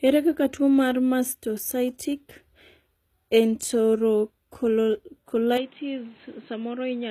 ere kaka tuo mr mastocytic enterocolitis samoro inyalo